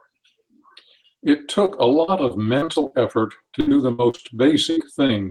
It took a lot of mental effort to do the most basic things.